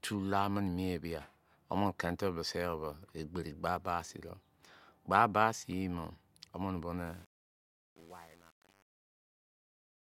tu la mini mie be a womini egberi gba ba sin do̱. Gba ba sin mo̱ womini boni wai na kini bo gba ni akiri kruperagbe